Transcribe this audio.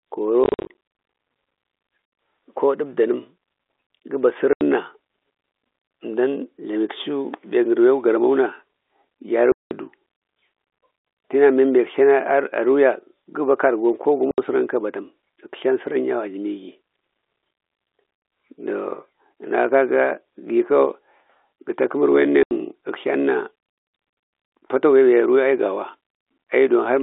koro ko ɗabdanəm gəba sarəuna əmdan jlamik bek ərwen, garmai na yarwedu. Tinambe əktlan a ruya gəba kargon ko gumo sərənka bedam aktlan sərən yau a jlomigi. To ma kaga gə takəmu ərwen deŋ əktlanna patan be ya ruyau ai awa. Agi duwou har